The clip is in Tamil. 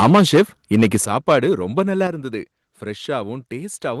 ஆமா, செஃப், இன்னிக்கு சாப்பாடு ரொம்ப நல்லா இருந்தது. ஃபிரெஷ்ஷாவும், டேஸ்ட்டாவும்